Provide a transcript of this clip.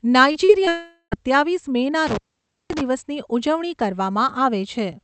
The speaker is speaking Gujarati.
નાઇજીરિયામાં સત્તાવીસ મેના દિવસની ઉજવણી કરવામાં આવે છે.